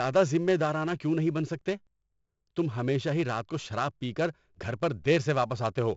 زیادہ ذمہ دارانہ کیوں نہیں بن سکتے؟ تم ہمیشہ ہی رات کو شراب پی کر گھر پر دیر سے واپس آتے ہو۔